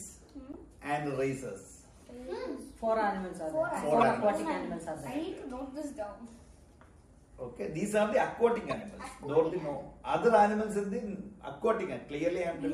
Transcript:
Mm. And races. Mm. Four animals are four there. Four, four aquatic animals. animals are there. I need to note this down. Okay, these are the aquatic animals. Aquatic. Don't you know? Other animals are the aquatic. Clearly, I am telling